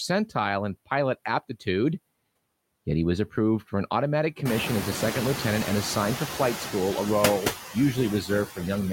percentile in pilot aptitude, yet he was approved for an automatic commission as a second lieutenant and assigned to flight school, a role usually reserved for young